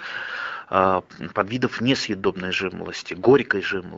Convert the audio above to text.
а, подвидов несъедобной жимолости, горькой жимолости,